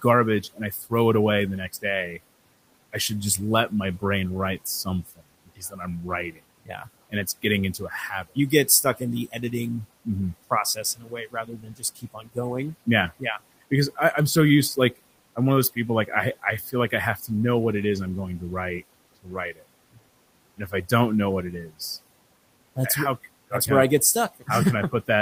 garbage and I throw it away the next day, I should just let my brain write something because yeah. then I'm writing. Yeah. And it's getting into a habit. You get stuck in the editing mm-hmm. process in a way rather than just keep on going. Yeah. Yeah. Because I, am so used to, like I'm one of those people like I, I feel like I have to know what it is I'm going to write to write it. Mm. And if I don't know what it is, that's how, wh- how that's where I, I get stuck. how can I put that